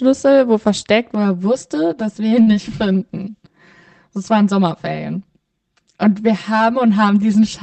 Autoschlüssel wo versteckt, wo er wusste, dass wir ihn nicht finden. Das waren Sommerferien. Und wir haben und haben diesen Scheißschlüssel